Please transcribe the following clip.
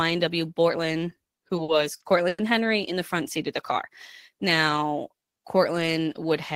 YNW Bortlen, who was Cortlen Henry, in the front seat of the car. Now, Cortlen would